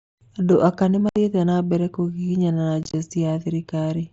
Andũ ake nimathiete na mbere kugiginyana na jeci ya thirikari